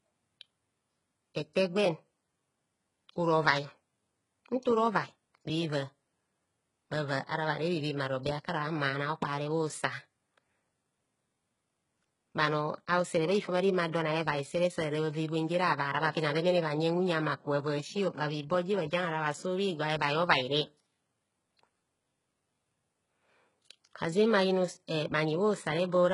ete gwen ora ovai, nta ora ovai ara bhareb ewen bharo kara bha humo bha nang okpare bhusa bhano ausere bha hivam a remeadon a'hevai sere sara bhava ebhenjere ara bha pina bemene bhava ebhenjere ara bha pina bemen bhanyen uyang bhaku ava bha si bhava iboji ara sub bhi gor a'hevai ovaire hanzen bhayina bhanyi bhusare gwora